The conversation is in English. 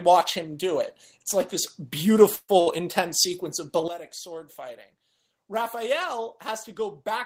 watch him do it. It's like this beautiful, intense sequence of balletic sword fighting. Raphael has to go back to the